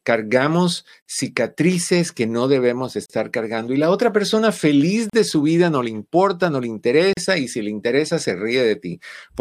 cargamos cicatrices que no debemos estar cargando y la otra persona feliz de su vida no le importa, no le interesa y si le interesa se ríe de ti